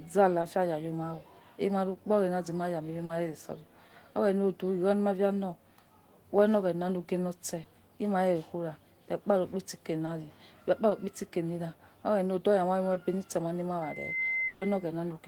zalafia ya yoma wor emikpo oghena yaza ma mie ma ma re itsese oghena odu iya lima yalo oghena logire loseh ghie ma re no khuera okparo kpisike yama okparo kpisike lira oghene odudu oya kha mama me mo lobe na sama wewe loghena logiye